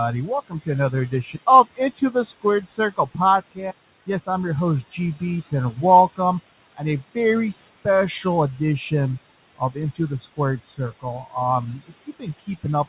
everybody. Welcome to another edition of Into the Squared Circle podcast. Yes, I'm your host, GB, and welcome and a very special edition of Into the Squared Circle. Um, if you've been keeping up in the